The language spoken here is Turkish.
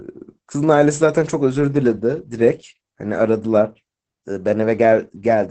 kızın ailesi zaten çok özür diledi direkt. Hani aradılar. E, ben eve gel geldim